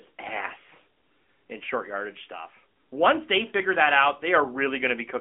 ass in short yardage stuff. Once they figure that out, they are really going to be cooking